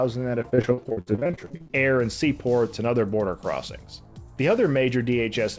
at official ports of entry, air and seaports, and other border crossings. The other major DHS